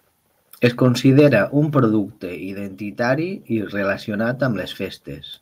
Es considera un producte identitari i relacionat amb les festes.